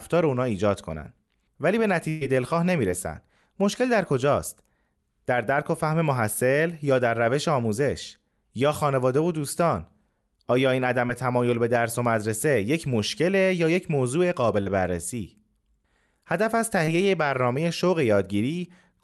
رفتار اونا ایجاد کنن ولی به نتیجه دلخواه نمیرسن مشکل در کجاست در درک و فهم محصل یا در روش آموزش یا خانواده و دوستان آیا این عدم تمایل به درس و مدرسه یک مشکله یا یک موضوع قابل بررسی؟ هدف از تهیه برنامه شوق یادگیری